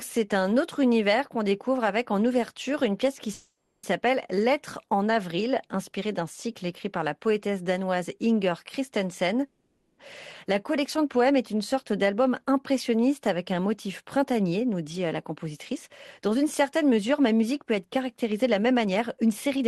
c'est un autre univers qu'on découvre avec en ouverture une pièce qui s'appelle Lettres en avril, inspirée d'un cycle écrit par la poétesse danoise Inger Christensen. La collection de poèmes est une sorte d'album impressionniste avec un motif printanier, nous dit euh, la compositrice. Dans une certaine mesure, ma musique peut être caractérisée de la même manière, une série